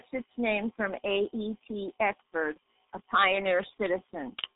its name from A. E. T. Eckford, a pioneer citizen.